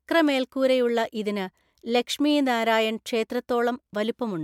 ചക്ര മേല്‍ക്കൂരയുള്ള ഇതിന് ലക്ഷ്മി നാരായൺ ക്ഷേത്രത്തോളം വലിപ്പമുണ്ട്.